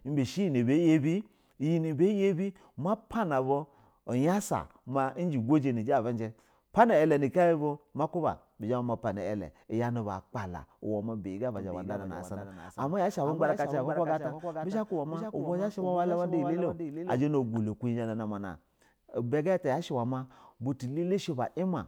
ɛbɛ ba yabɛ iyɛ na ba ya bɛ mapana bu uyasa nu goji nu yiji abuji, pana iyalɛ nu kayi bu buzha bapanai iyani bu a gballa uwɛ ma biyɛ ga ba zha bada nana sasana ama yashɛ abu gbɛ raci, bu gana ata uba zha shɛ ba alla da iyɛ a lɛlɛ o azha na nogulo guyi zha na na mana a ibɛ gatata yasha uwɛ ma butu ba lɛlɛ shɛ ba yɛ ma